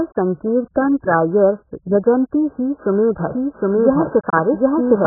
संकीर्तन प्रायैर यजन्ति हि सुमेधस, यह सिफारिश की